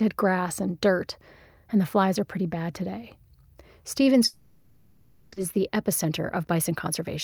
dead grass and dirt, and the flies are pretty bad today. Stephens is the epicenter of bison conservation.